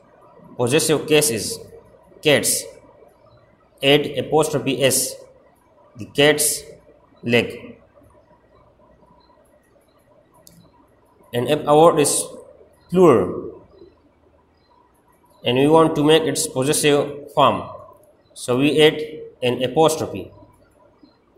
possessive case is cats. Add apostrophe s. The cat's leg. and F award is plural and we want to make its possessive form so we add an apostrophe